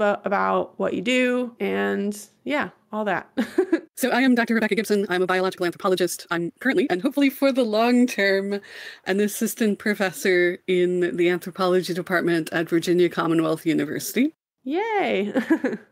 bit about what you do, and yeah, all that. so I am Dr. Rebecca Gibson. I'm a biological anthropologist. I'm currently and hopefully for the long term an assistant professor in the anthropology department at Virginia Commonwealth University. Yay!